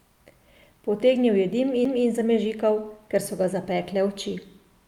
Potegnil je dim in zamežikal, ker so ga zapekle oči.